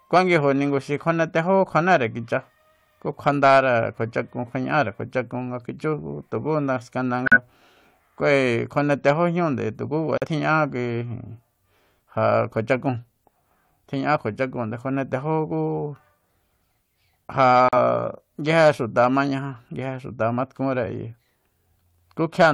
kuanguijo ninguxi kjuane tejó kjuanére kicha kjuandare kjuachakun kjuaña'are kjua chakun nga kjuichú ku tuku skanda nga kue kjuane tejó jñúunde tuku kuacha tjiña'á kjua chakunde kjuane tejó ku ja nguije xuta mañaja nguije xuta matkure ayi ku kjia